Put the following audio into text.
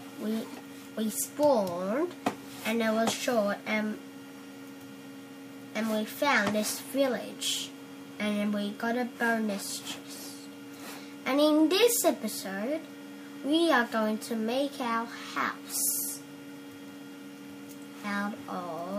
we, we spawned and I was short and, and we found this village and we got a bonus chest. And in this episode, we are going to make our house out